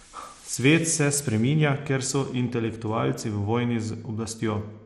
Svet se spreminja, ker so intelektualci v vojni z oblastjo.